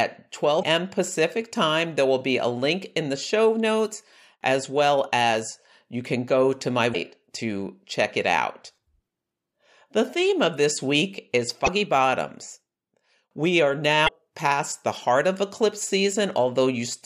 at 12 p.m. Pacific time. There will be a link in the show notes, as well as you can go to my website to check it out. The theme of this week is foggy bottoms. We are now past the heart of eclipse season, although you